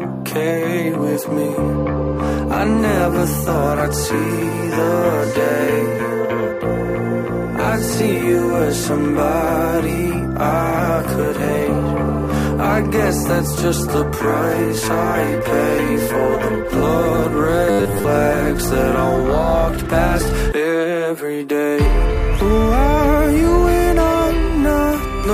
okay with me I never thought I'd see the day I'd see you as somebody I could hate I guess that's just the price I pay for the blood red flags that I walked past every day. Who are you when I'm not